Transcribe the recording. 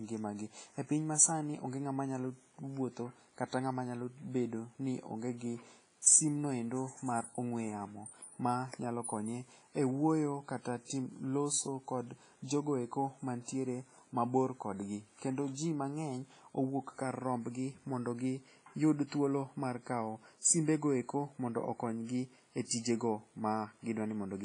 ngimagi. E piny masani onge ng'ama nyalo wuotho kata ng'ama nyalo bedo ni onge gi simnoendo mar opng'we yamo manyalo konye e wuoyo kata loso kod jogoeko mantiere mabor kodgi kendo ji mang'eny owuok kar rombgi mondo giyud thuolo mar kawo simbego eko mondo okonygi e tijego magidwa ni mondo